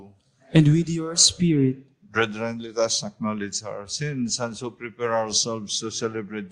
And with your spirit. Brethren, let us acknowledge our sins and so prepare ourselves to celebrate